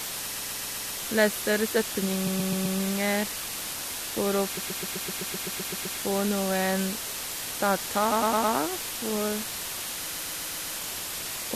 leser setninger for å få noen data for